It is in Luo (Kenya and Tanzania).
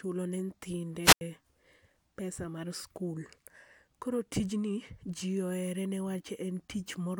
chulo ne nyithinde pesa mag skul. Koro tijni ji ohere ne wach en tich moro